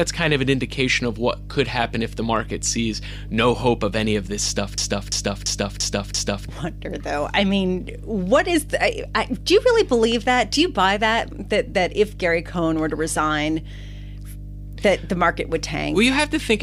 that's kind of an indication of what could happen if the market sees no hope of any of this stuff wonder though. I mean, what is the, I, I, do you really believe that? Do you buy that that that if Gary Cohn were to resign that the market would tank? Well, you have to think